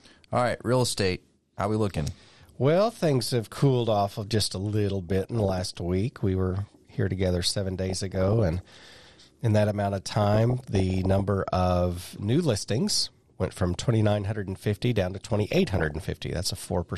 All right, real estate. How we looking? Well, things have cooled off of just a little bit in the last week. We were here together seven days ago, and in that amount of time, the number of new listings went from 2,950 down to 2,850. That's a 4%